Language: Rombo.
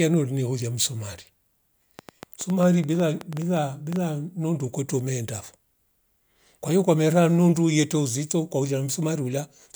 ya mweru urinia horia msumari, sumari bila- bila- bila nyundu kutwe meendafo kwaio kwa mera nundu iyete uzito kwa ulia msumari ula